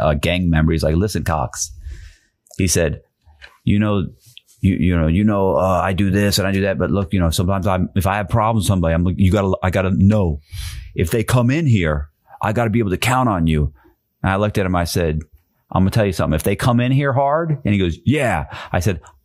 uh, gang member. He's like, listen, Cox. He said, you know, you you know you know uh, I do this and I do that, but look, you know sometimes I'm if I have problems with somebody, I'm you gotta I gotta know if they come in here, I gotta be able to count on you. And I looked at him, I said, I'm gonna tell you something. If they come in here hard, and he goes, yeah, I said